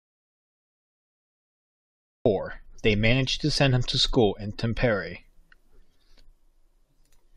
poor, they managed to send him to school in Tampere.